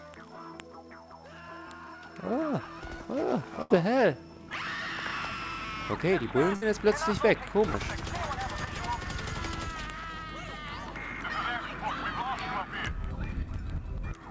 Oh, oh, what the hell? Okay, die Bullen sind jetzt plötzlich weg. Komisch.